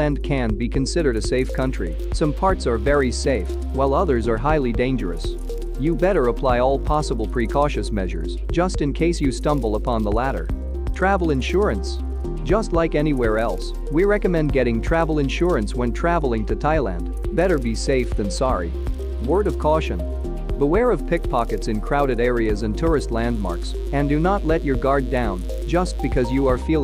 can be considered a safe country, some parts are very safe, while others are highly dangerous. You better apply all possible precautious measures, just in case you stumble upon the latter. Travel insurance. Just like anywhere else, we recommend getting travel insurance when traveling to Thailand, better be safe than sorry. Word of caution. Beware of pickpockets in crowded areas and tourist landmarks, and do not let your guard down just because you are feeling